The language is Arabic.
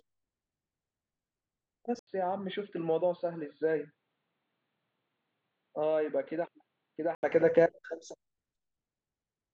بس يا عم شفت الموضوع سهل ازاي اه يبقى كده احنا كده احنا كده كام خمسة